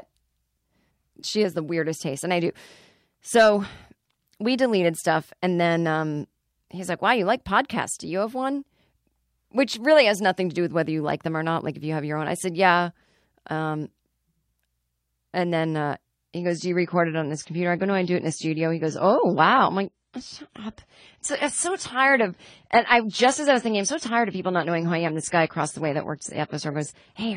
She has the weirdest taste, and I do. So we deleted stuff, and then um, he's like, wow, you like podcasts. Do you have one? Which really has nothing to do with whether you like them or not. Like, if you have your own, I said, yeah. Um, and then uh, he goes, Do you record it on this computer? I go, No, I do it in a studio. He goes, Oh, wow. I'm like, uh, shut up. So I'm so tired of, and I just as I was thinking, I'm so tired of people not knowing who I am. This guy across the way that works at the Apple Store goes, "Hey, are